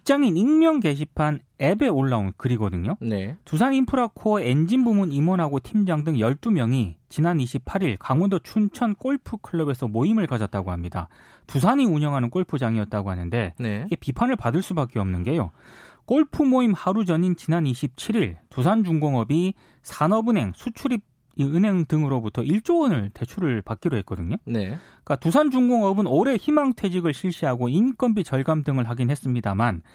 직장인 익명 게시판 앱에 올라온 글이거든요. 네. 두산인프라코어 엔진 부문 임원하고 팀장 등 12명이 지난 28일 강원도 춘천 골프클럽에서 모임을 가졌다고 합니다. 두산이 운영하는 골프장이었다고 하는데 네. 이게 비판을 받을 수밖에 없는 게요. 골프 모임 하루 전인 지난 27일 두산중공업이 산업은행 수출입 은행 등으로부터 1조 원을 대출을 받기로 했거든요. 네. 그러니까 두산중공업은 올해 희망퇴직을 실시하고 인건비 절감 등을 하긴 했습니다만